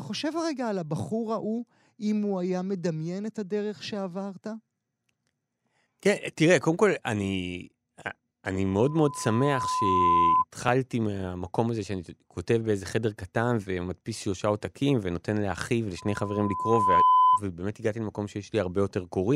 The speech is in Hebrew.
חושב הרגע על הבחור ההוא, אם הוא היה מדמיין את הדרך שעברת? כן, תראה, קודם כל, אני... אני מאוד מאוד שמח שהתחלתי מהמקום הזה שאני כותב באיזה חדר קטן ומדפיס שלושה עותקים ונותן לאחי ולשני חברים לקרוא ו... ובאמת הגעתי למקום שיש לי הרבה יותר קוראים.